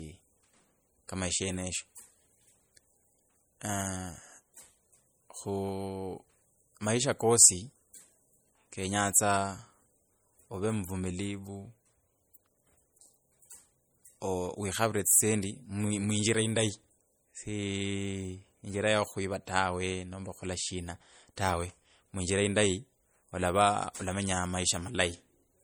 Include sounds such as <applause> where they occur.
kama esheneshyo. <hesitation> <hesitation> khu,, maisha kosi kenyaa tsa ove mvulimizu oo wikhavire etsisendi muinjira indai sii injira yo khwiva tawe nomba khukhole shina tawe muinjira indai olava olamenya maisha malayi